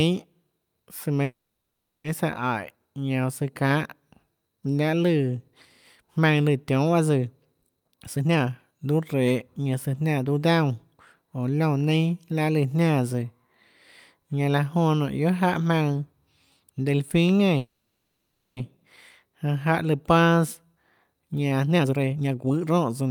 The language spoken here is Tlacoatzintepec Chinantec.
meinhâ søã meinhâ søâ aíhå ñanã oå søã çanhâ láhã lùã jmaønã lùã tionhâ bahâ tsøã søã jniánã luâ rehå ñanã søãjniánã luâ daúnã oå liónã neinâ láhã lùã jniánã tsøã ñanã laã jonã nionê guiohà jáhã jmaùnã delfin eínã janã jáhã lùã panâs ñanã jniáã tsøã reã ñanã guøhå ronès tsøã